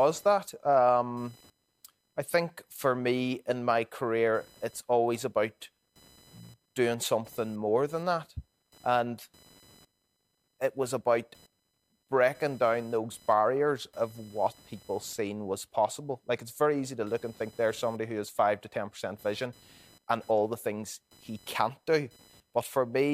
that. Um, I think for me in my career, it's always about doing something more than that. And it was about breaking down those barriers of what people seen was possible. Like it's very easy to look and think there's somebody who has five to ten percent vision and all the things he can't do. But for me,